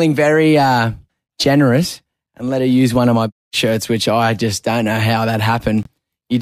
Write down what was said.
very uh, generous and let her use one of my shirts, which I just don't know how that happened. You